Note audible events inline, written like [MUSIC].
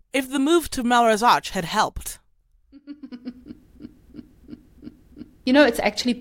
if the move to Melrose Arch had helped. [LAUGHS] know, it's actually